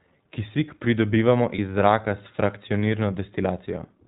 Kisik pridobivamo iz zraka s frakcionirno destilacijo.